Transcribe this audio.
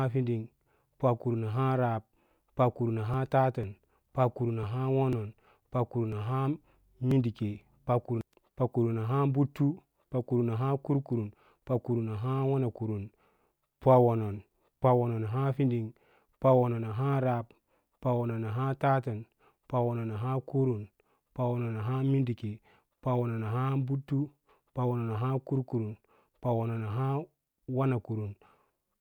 fding pakurum ahǎǎ rab, pakurum ahǎǎ tatən, parkurun ahǎǎ rab, pakurum ahǎǎ tatən, parkurum ahǎǎ kurum parkurun ahǎǎ wonon, pakurum ahǎǎ mindīke, pakurum ahǎǎ butu, pakurum ahǎǎ kar kurumam, pakurum ahǎǎ wana kurum, pawonon, pawonon ahǎǎ fiding pawon ahǎǎ rab, pawon ahǎǎ tatən, pawon ahǎǎ kurun, pawon ahǎǎ wonon pawon ahǎǎ minɗike pawon ahǎǎ butu, pawon ahǎǎ kurkurum, pawon ahǎǎ wanakuram.